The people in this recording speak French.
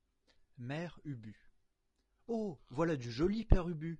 Mère Ubu Oh ! voilà du joli, Père Ubu,